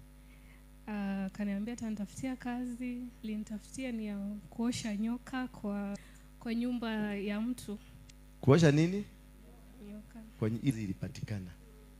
Uh, kaniambia tanitafutia kazi alinitafutia ni ya kuosha nyoka kwa kwa nyumba ya mtu. Kuosha nini? Nyoka. Kwa ile kazi ilipatikana.